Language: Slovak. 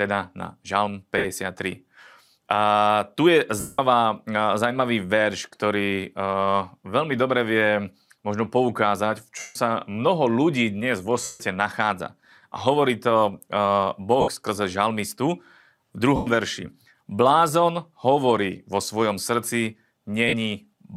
teda na Žalm 53. A tu je zaujímavá, zaujímavý verš, ktorý uh, veľmi dobre vie možno poukázať, v čom sa mnoho ľudí dnes vo svete nachádza. A hovorí to uh, Boh skrze žalmistu v druhom verši. Blázon hovorí vo svojom srdci, není